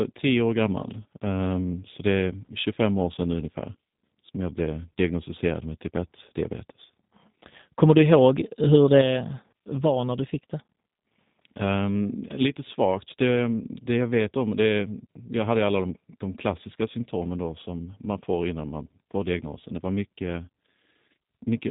tio år gammal, ehm, så det är 25 år sedan ungefär som jag blev diagnostiserad med typ 1-diabetes. Kommer du ihåg hur det var när du fick det? Um, lite svagt, det, det jag vet om det, jag hade alla de, de klassiska symptomen då som man får innan man får diagnosen. Det var mycket, mycket